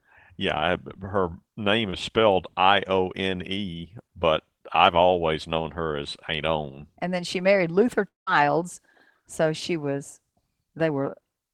Yeah, her name is spelled I O N E, but I've always known her as Ain't And then she married Luther Childs. So she was, they were